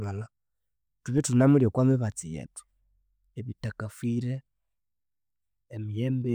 thubye ithunemulhya okwe mibatsi yethu, ebithakafire, emiyembe